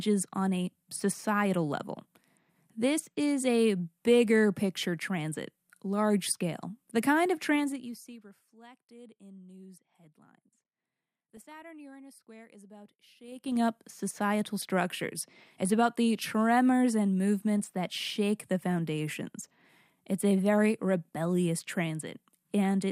on a societal level. This is a bigger picture transit, large scale, the kind of transit you see reflected in news headlines. The Saturn Uranus square is about shaking up societal structures. It's about the tremors and movements that shake the foundations. It's a very rebellious transit and it